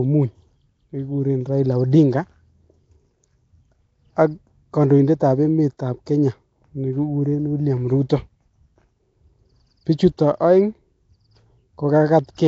Kikomuny ne kikuren Raila odinga ak kandoindet ab emet ab Kenya, ne kikuren William ruto, pichuto aeng Ii ko kakatke,